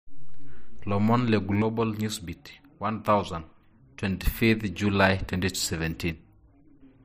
Lomon le Global Newsbeat 1000 25/07/2017.